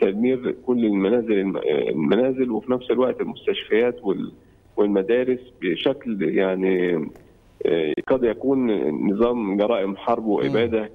بتدمير كل المنازل المنازل وفي نفس الوقت المستشفيات والمدارس بشكل يعني آه، قد يكون نظام جرائم حرب واباده